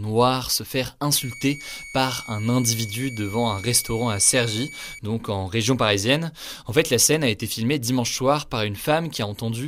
noir se faire insulter par un individu devant un restaurant à Cergy, donc en région parisienne. En fait, la scène a été filmée dimanche soir par une femme qui a entendu